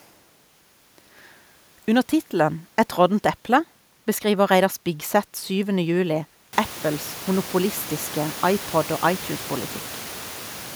Under tittelen "Et råttent eple" beskriver Reidar Spigseth 7. juli Apples monopolistiske iPod- og iTunes-politikk.